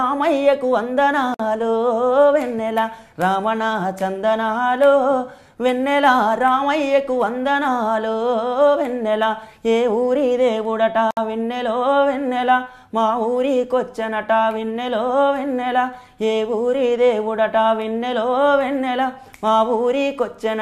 రామయ్యకు వందనాలు వెన్నెల రామణ చందనాలు వెన్నెల రామయ్యకు వందనాలు వెన్నెల ఏ ఊరి దేవుడట వెన్నెలో వెన్నెల మా ఊరికొచ్చనట వెన్నెలో వెన్నెల ఏ ఊరి దేవుడట వెన్నెలో వెన్నెల మా ఊరికొచ్చనట